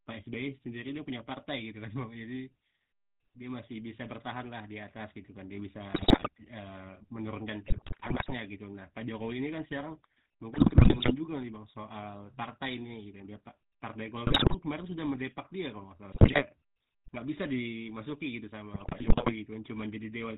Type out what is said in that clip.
Pak SBY sendiri dia punya partai gitu kan bang jadi dia masih bisa bertahan lah di atas gitu kan dia bisa eh, menurunkan ke anaknya gitu nah Pak Jokowi ini kan sekarang mungkin kebingungan juga nih bang soal partai ini gitu kan. dia Pak Partai Golkar pun kemarin sudah mendepak dia kalau nggak salah dia nggak bisa dimasuki gitu sama Pak Jokowi gitu kan cuman jadi dewan